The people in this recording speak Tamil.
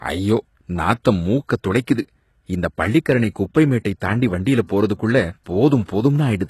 ஐயோ, நாத்தம் மூக்க துளைக்குது, இந்த பள்ளிக்கரணை குப்பை மேட்டை தாண்டி வண்டியில போறதுக்குள்ள போதும் போதும்னு ஆயிடுது